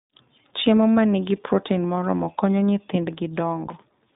Chiemo ma nigi protein moromo konyo nyithindgi dongo.